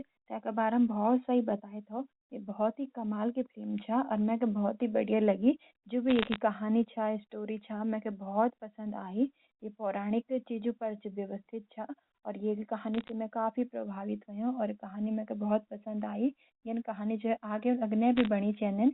का बारा मा सही बताई थो या बहुत ही कमाल कि फिल्म छ। और मेक बहुत ही बढ़िया लगी जु भी ये की कहानी छ स्टोरी छ मैके बहुत पसन्द आई। या पौराणिक चीजु पर व्यवस्थित छ और ये की कहानी सी मैं काफी प्रभावित व्हाई और या कहानी मेक बहुत पसन्द आई यन कहानी अगने भी बनी चेन्दी